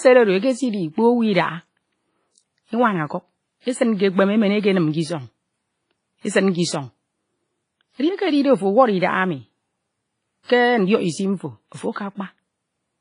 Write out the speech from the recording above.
esed oro ekesidi ikpo owu idaha, inwana okuk emen ekesin ke ekpeme emen ekenim ke isọñ, esin ke isọñ. Edieke edide ofo ọwọrọ idahami ke ndiok isi mfo, ofo akakpa,